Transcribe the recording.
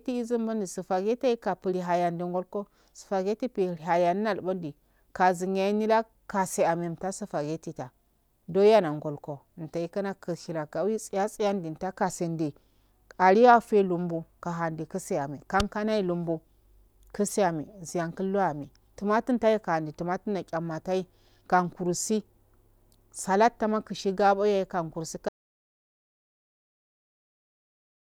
isum mami spageti kapli hayan ndengolko spageti pil hayannalbondi kazinyin laye nilan kasi amem supageti ta doyana ngolko intai kana kur shinaka wi tsiya tsiyande takasende aloyafon nde lumbo kahinde kise ame kan kanaye lumbo kuse ame siyan kullo ame jumajura tai kande jumatun ma tchanatai kam kursi sulate ama kushi gabo yaye ka bursi ka kushilo.